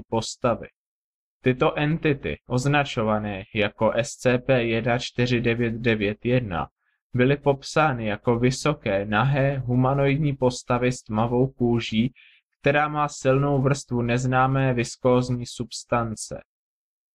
postavy. Tyto entity, označované jako SCP-14991, byly popsány jako vysoké, nahé, humanoidní postavy s tmavou kůží, která má silnou vrstvu neznámé viskózní substance.